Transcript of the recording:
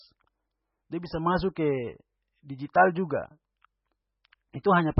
De bisa masuk ke digital juga. Itu hanya